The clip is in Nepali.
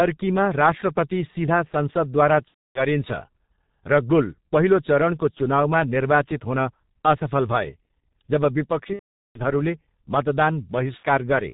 टर्कीमा, राष्ट्रपति सिधा संसदद्वारा गरिन्छ, र गुल पहिलो चरणको चुनाउमा निर्वाचित हुन असफल भए जब विपक्षी सांसदहरूले मतदान बहिष्कार गरे।